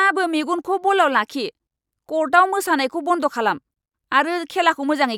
जेब्लाबो मेगनखौ बलआव लाखि! क'र्टआव मोसानायखौ बन्द खालाम आरो खेलाखौ मोजाङै